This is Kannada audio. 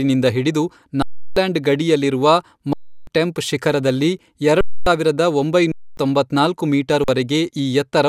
ಹಿಡಿದು, ನಾಗಾಲ್ಯಾಂಡ್ ಗಡಿಯಲ್ಲಿರುವ ಟೆಂಪ್ ಶಿಖರದಲ್ಲಿ ಎರಡು ಸಾವಿರದ ಒಂಬೈನೂರ ತೊಂಬತ್ನಾಲ್ಕು ಮೀಟರ್ ವರೆಗೆ ಈ ಎತ್ತರವು